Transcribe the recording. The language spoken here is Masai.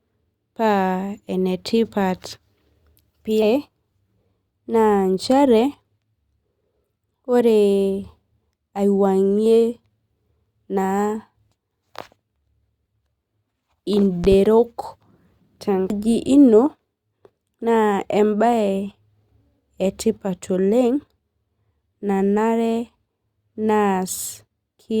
paa enetipat pa na nchere ore aiwuangie na inderol tenkaji ino na embae etipat oleng nenare peas